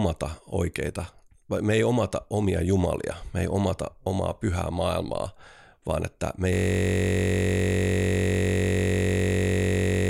omata oikeita, me ei omata omia jumalia, me ei omata omaa pyhää maailmaa, vaan että meidän